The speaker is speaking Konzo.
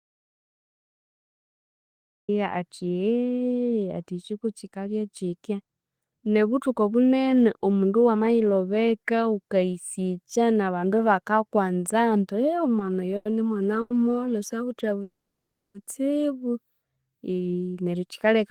eyo akigha athi athi eki kokikabya kithya, n'obuthuku obunene omundu wamiyilhobeka wukayisikya, n'abandu bakakwanza ambu omwana oyo nimwana mwolho sawithe butsibu, neryo kikalheka